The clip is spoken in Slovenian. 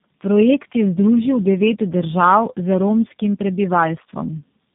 Projekt je združil devet držav z romskim prebivalstvom.